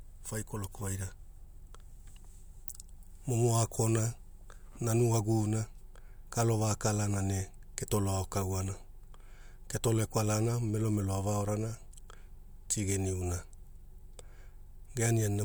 fai kolokuaira momo akokona nanu aguuna kalova akalana ne ketolo ao kauna ketolo e kwalaana melomelo avaorana ti ge niuna ge anina